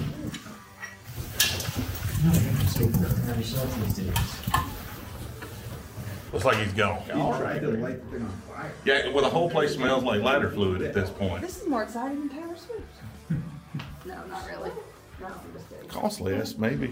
kind of interesting working on yourself these days. Looks like he's gone. Yeah, well, the whole place smells like lighter fluid at this point. This is more exciting than Taylor Swifts. No, not really. Cost less, maybe.